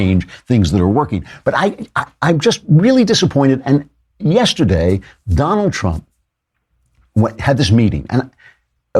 change things that are working. But I, I, am just really disappointed. And yesterday, Donald Trump went, had this meeting and uh,